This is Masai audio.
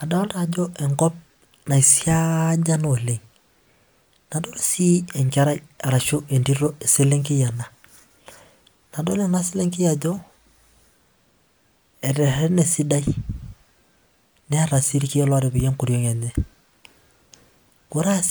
adolita ajo enkop naisiaanya naa oleng. Nadol sii entito, enkerai ashu eselenkei ena. Nadol ena selenkei ajo eterrene esidai neeta sii irkiek ootipika enkoriong' enye. Ore